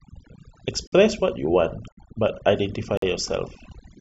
express what you want but identify yourself